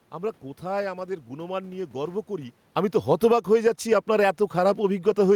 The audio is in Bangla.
আমরা কোথায় আমাদের গুণমান নিয়ে গর্ব করি, আমি তো হতবাক হয়ে যাচ্ছি আপনার এত খারাপ অভিজ্ঞতা